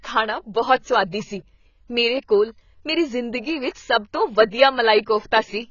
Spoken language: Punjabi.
ਖਾਣਾ ਬਹੁਤ ਸੁਆਦੀ ਸੀ। ਮੇਰੇ ਕੋਲ ਮੇਰੀ ਜ਼ਿੰਦਗੀ ਵਿੱਚ ਸਭ ਤੋਂ ਵਧੀਆ ਮਲਾਈ ਕੋਫ਼ਤਾ ਸੀ।